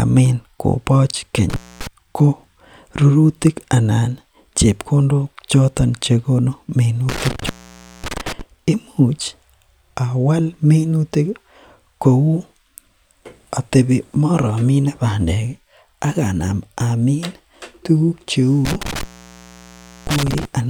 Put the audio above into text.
koboch kenyi ko rurutik anan chepkondok choton chekonu minuti imuch awal minutiki kou atebi moromine bandeki akanam amin tuguk cheu